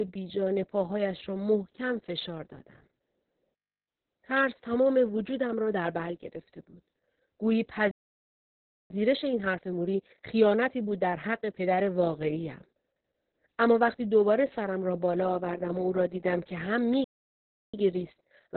بیجان پاهایش را محکم فشار دادم. ترس تمام وجودم را در بر گرفته بود. گویی پذیرش این حرف موری خیانتی بود در حق پدر واقعیم. اما وقتی دوباره سرم را بالا آوردم و او را دیدم که هم میگریست و